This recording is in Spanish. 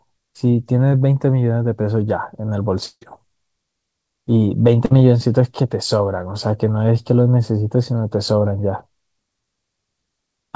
si tienes 20 millones de pesos ya en el bolsillo, y 20 milloncitos que te sobran, o sea, que no es que los necesites, sino que te sobran ya,